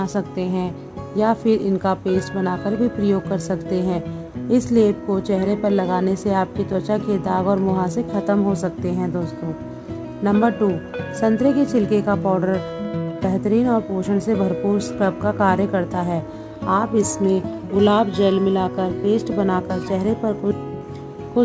सकते हैं या फिर इनका पेस्ट बनाकर भी प्रयोग कर सकते हैं इस लेप को चेहरे पर लगाने से आपकी त्वचा के दाग और मुहासे खत्म हो सकते हैं दोस्तों नंबर टू संतरे के छिलके का पाउडर बेहतरीन और पोषण से भरपूर स्क्रब का कार्य करता है आप इसमें गुलाब जल मिलाकर पेस्ट बनाकर चेहरे पर कुछ कुछ